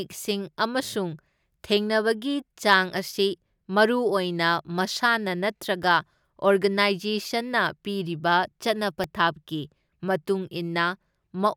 ꯇꯦꯛꯅꯤꯛꯁꯤꯡ ꯑꯃꯁꯨꯡ ꯊꯦꯡꯅꯕꯒꯤ ꯆꯥꯡ ꯑꯁꯤ ꯃꯔꯨꯑꯣꯏꯅ ꯃꯁꯥꯟꯅ ꯅꯠꯇ꯭ꯔꯒ ꯑꯣꯔꯒꯅꯥꯢꯖꯦꯁꯟꯅ ꯄꯤꯔꯤꯕ ꯆꯠꯅ ꯄꯊꯥꯞꯀꯤ ꯃꯇꯨꯡ ꯏꯟꯕ